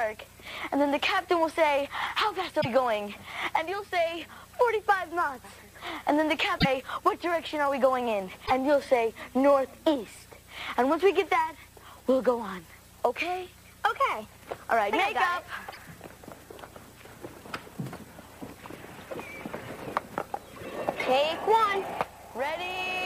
And then the captain will say, how fast we going? And you'll say, 45 knots. And then the captain say, what direction are we going in? And you'll say, northeast. And once we get that, we'll go on. Okay? Okay. All right, make up. one. Ready,